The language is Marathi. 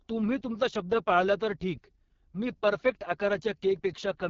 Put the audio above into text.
तुम्ही तुमचा शब्द पाळला तर ठीक. मी परफेक्ट आकाराच्या केकपेक्षा